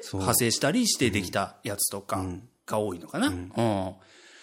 派生したりしてできたやつとかが多いのかな。うん。